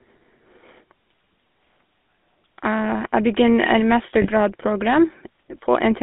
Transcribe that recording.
Jeg begynn en mastergradprogram på